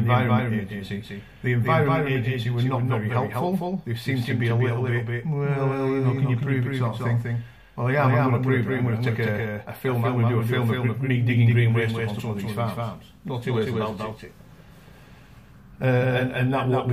the Environment Agency. The Environment Agency were not very helpful. They seemed to be a little bit, well, uh, you know, can you prove it sort of thing well, am. I'm going to prove it. I'm going to take a, a film, I'm going to do a film of me digging green waste up on some of these farms. No two ways about it. Uh, and, and that